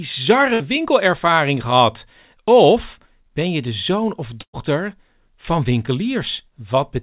bizarre winkelervaring gehad. Of ben je de zoon of dochter van winkeliers? Wat